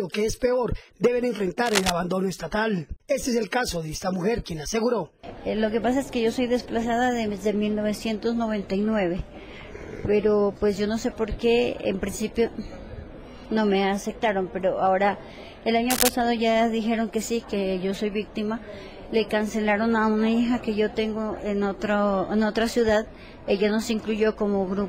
lo que es peor, deben enfrentar el abandono estatal. Este es el caso de esta mujer, quien aseguró. Eh, lo que pasa es que yo soy desplazada desde 1999, pero pues yo no sé por qué en principio no me aceptaron, pero ahora el año pasado ya dijeron que sí, que yo soy víctima le cancelaron a una hija que yo tengo en, otro, en otra ciudad ella nos incluyó como